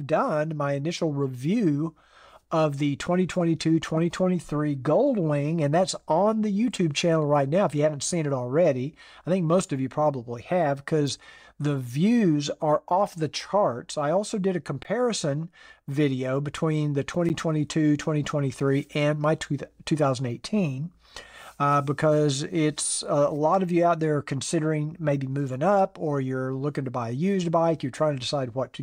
done my initial review of the 2022-2023 Gold Wing, and that's on the YouTube channel right now. If you haven't seen it already, I think most of you probably have because the views are off the charts. I also did a comparison video between the 2022-2023 and my 2018 uh, because it's uh, a lot of you out there considering maybe moving up or you're looking to buy a used bike, you're trying to decide what to